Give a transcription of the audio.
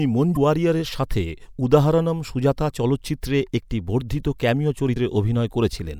মঞ্জু ওয়ারিয়ারের সাথে উদাহারনম সুজাতা চলচ্চিত্রে একটি বর্ধিত ক্যামিও চরিত্রে অভিনয় করেছিলেন।"